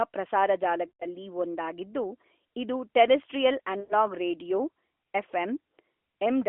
ಪ್ರಸಾರ ಜಾಲಗಳಲ್ಲಿ ಒಂದಾಗಿದ್ದು, ಇದು terrestrial analog radio FM, M